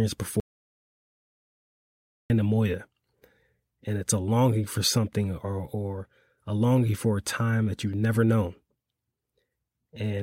before. anemoia, and it's a longing for something or, or a longing for a time that you've never known and